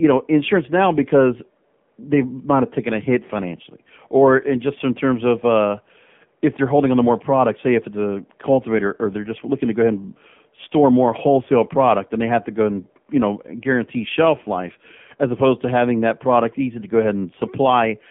you know, insurance now because they might have taken a hit financially, or in just in terms of uh, if they're holding on to more product, say if it's a cultivator or they're just looking to go ahead and store more wholesale product, and they have to go and you know guarantee shelf life as opposed to having that product easy to go ahead and supply